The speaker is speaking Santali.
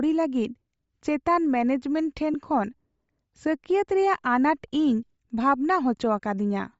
ᱞᱟᱹᱜᱤᱫ ᱪᱮᱛᱟᱱ ᱢᱮᱱᱮᱡᱢᱮᱱᱴ ᱴᱷᱮᱱ ᱠᱷᱚᱱ ᱥᱟᱹᱠᱭᱟᱹᱛ ᱨᱮᱭᱟᱜ ᱟᱱᱟᱴ ᱤᱧ ᱵᱷᱟᱵᱱᱟ ᱦᱚᱪᱚ ᱟᱠᱟᱫᱤᱧᱟᱹ ᱾